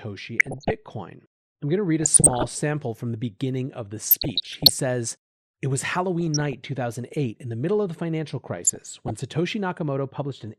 Satoshi and Bitcoin. I'm going to read a small sample from the beginning of the speech. He says, It was Halloween night 2008, in the middle of the financial crisis, when Satoshi Nakamoto published an